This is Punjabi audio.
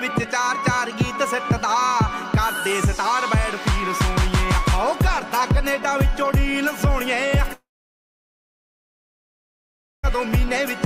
ਵਿੱਚ ਚਾਰ ਚਾਰ ਗੀਤ ਸਿੱਟਦਾ ਕਰਦੇ ਸਟਾਰ ਬੈਡ ਫੀਲ ਸੋਣੀਏ ਹੋ ਕਰਦਾ ਕੈਨੇਡਾ ਵਿੱਚੋਂ ਡੀਲ ਸੋਣੀਏ ਜਦੋਂ ਮਹੀਨੇ ਵਿੱਚ